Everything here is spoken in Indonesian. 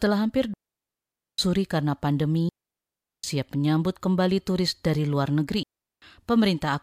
hampir suri karena pandemi, bersiap menyambut kembali turis dari luar negeri. Pemerintah